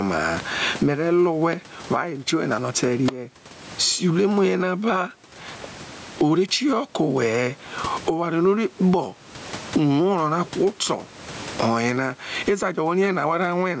woma ha mure lowe we aye tioyena te rie sio uluemu eye na be ore kioho ko we he oware no ore kpo uwo ro kuo to oye na eza jo̱ rie no̱ we̱ re̱ rue̱